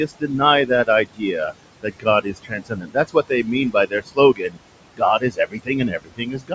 deny that idea that God is transcendent. That's what they mean by their slogan God is everything and everything is